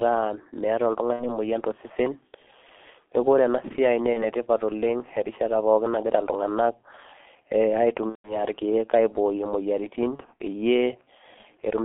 metaa meeta oltung'ani emoyian tosesen, neeku ore ena siai naa enetipat oleng' erishata pookin nagira iltung'anak ee aitumia irkeek pee aiboorie imoyiaritin peyie etum